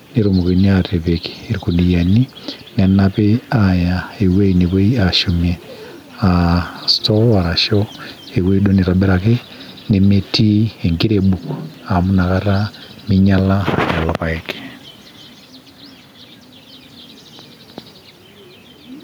netumokini aatipik irkuniyiani nenapi aaya ewuoji nepuoi aashumie aa CS[store]CS arashu ewuoji duo neitobiraki nemetii enkirebuk amu nakata minyiala lelo paek.